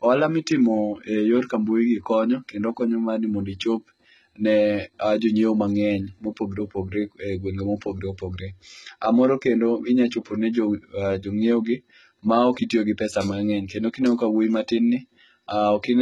Ohala mitimo eyor ka mbui gi konyo kendo konyo mondo ichop ne jonyiewo mang'eny mopogore opogore egwenge mopogore opogore moro kendo inyalo chopo ne jonyiewogi maok itiyo gi pesa mang'eny kendo ineno wuoyi matin ni